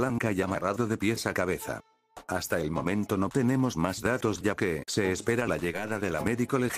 blanca y amarrado de pies a cabeza. Hasta el momento no tenemos más datos ya que se espera la llegada de la médico